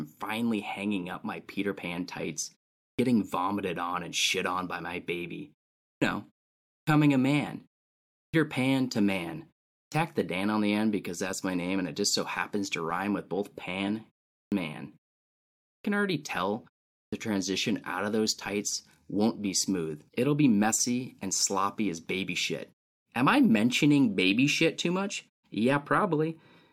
finally hanging up my Peter Pan tights getting vomited on and shit on by my baby. know, becoming a man. Peter Pan to man. tacked the Dan on the end because that's my name and it just so happens to rhyme with both Pan man. can already tell the transition out of those tights won't be smooth. It'll be messy and sloppy as baby shit. Am I mentioning baby shit too much? Yeah, probably.